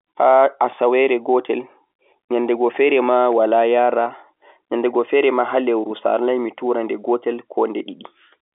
ha asawere gotel, nyandego fere ma mi wala tura, ha leuru ma salata nde go'o koh nde ɗiɗi.